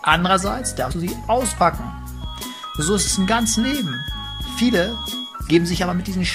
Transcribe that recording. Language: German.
andererseits darfst du sie auspacken. So ist es im ganzen Leben. Viele geben sich aber mit diesen